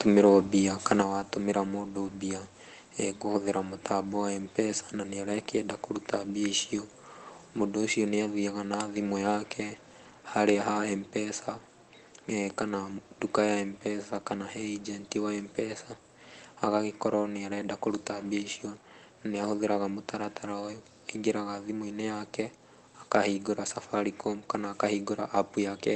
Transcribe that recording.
watũmĩrwo mbia kana watũmĩra mũndũ mbia, kũhũthĩra mũtambo wa Mpesa na nĩ arakĩenda kũruta mbia icio, mũndũ ũcio nĩ athiaga na thimũ yake, harĩa ha Mpesa he nduka ya Mpesa kana ĩnjenti wa Mpesa, agagĩkorwo nĩ arenda kũruta mbia icio, nĩ ahũthĩraga mũtaratara ũyũ, aingĩraga thimũ-inĩ yake akahingũra Safaricom, kana akahingũra apu yake